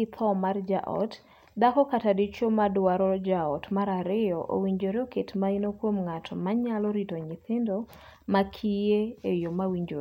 thoo mar jaot, dhako kata dichwo ma dwaro jaot mar ariyo owinjore oket maino kuom ng'at ma nyalo rito nyithindo ma kiye e yoo mowinjore.